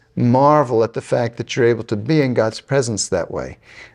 marvel at the fact that you're able to be in God's presence that way.